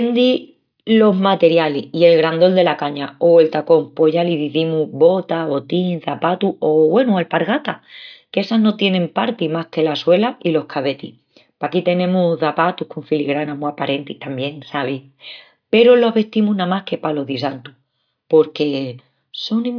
pendi los materialis i el grandol dela caña o el tacón pos ya l'izimus bota, botín, çapatu o, güenu, alpargatas, qu'essas no tienin partis más que la suela i los cabetis. Paquí tenemus çapatus con filigranas mu aparentis tamién, sabis? Peru los vestimus namás que palos dissantus, porque sonin